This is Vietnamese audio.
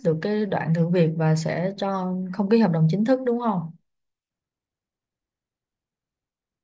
được cái đoạn thử việc và sẽ cho không ký hợp đồng chính thức đúng không?